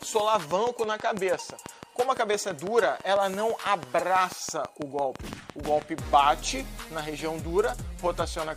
solavanco na cabeça. Como a cabeça é dura, ela não abraça o golpe. O golpe bate na região dura, rotaciona a